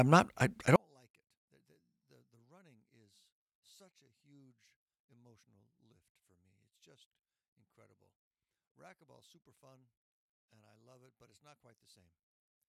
I'm not. I, I don't like it. The, the, the the running is such a huge emotional lift for me. It's just incredible. Racquetball super fun, and I love it, but it's not quite the same.